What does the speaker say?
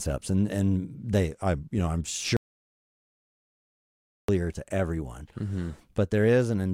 concepts and and they I you know I'm sure clear to everyone mm-hmm. but there is an